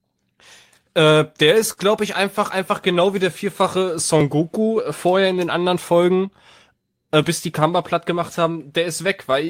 Äh, der ist, glaube ich, einfach, einfach genau wie der vierfache Son Goku äh, vorher in den anderen Folgen, äh, bis die Kamba platt gemacht haben, der ist weg, weil